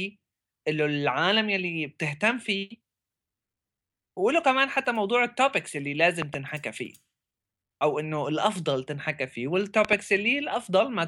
له العالم يلي بتهتم فيه وله كمان حتى موضوع التوبكس اللي لازم تنحكى فيه او انه الافضل تنحكى فيه والتوبكس اللي الافضل ما